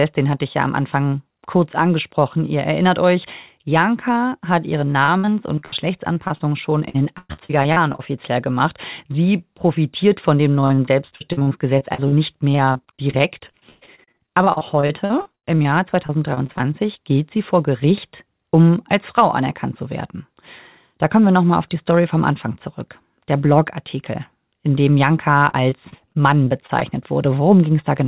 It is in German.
den hatte ich ja am Anfang kurz angesprochen. Ihr erinnert euch, Janka hat ihre Namens- und Geschlechtsanpassung schon in den 80er Jahren offiziell gemacht. Sie profitiert von dem neuen Selbstbestimmungsgesetz also nicht mehr direkt. Aber auch heute, im Jahr 2023, geht sie vor Gericht, um als Frau anerkannt zu werden. Da kommen wir nochmal auf die Story vom Anfang zurück. Der Blogartikel, in dem Janka als Mann bezeichnet wurde. Worum ging es da